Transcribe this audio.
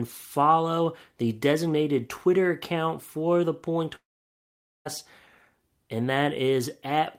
follow the designated Twitter account for the Pulling and that is at